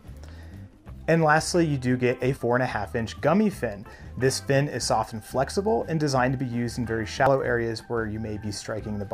And lastly, you do get a four and a half inch gummy fin. This fin is soft and flexible and designed to be used in very shallow areas where you may be striking the